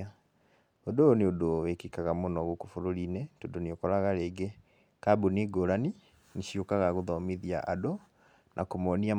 ũndũ ũyũ nĩ ũndũ wĩkĩkaga mũno gũkũ bũrũri-inĩ tondũ nĩ ũkoraga rĩngĩ kambũni ngũrani nĩ ciũkaga gũthomithia andũ na kũmonia